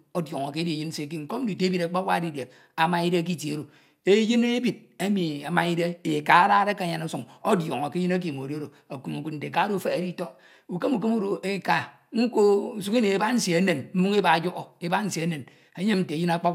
odiọñọ ke ech eyin nsie ke edi nkọm ndito ebid akpawak dide amaide ke itie oro. Eyin ebid emi amaide eka adade ke anyan usan odiọñọ ke ekemo edi oro onyin nte eka oro efehede itọk. Ukem ukrm oro eka nko usukini eba nsie enen, mmoñ eba ọyọhọ eba nsie enen, eyem nte eyun akpa